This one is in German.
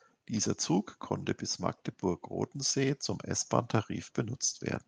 Dieser Zug konnte bis Magdeburg-Rothensee zum S-Bahn-Tarif benutzt werden.